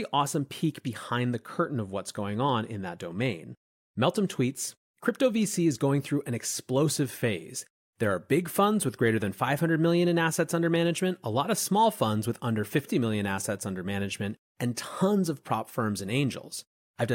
awesome peek behind the curtain of what's going on in that domain. Meltem tweets Crypto VC is going through an explosive phase. There are big funds with greater than 500 million in assets under management, a lot of small funds with under 50 million assets under management, and tons of prop firms and angels. I've done